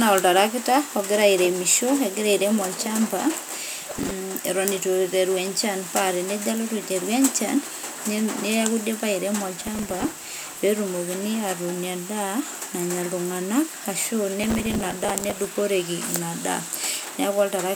naa oltarakita, ogira airemisho, egira airem olchamba, eton itu eiteru enchan. Pa tenejo alotu aiteru enchan, neeku idipa airemo olchamba, petumokini atuun endaa nanya iltung'anak, ashu nemiri inadaa netumi neduporeki inadaa. Neeku oltarakita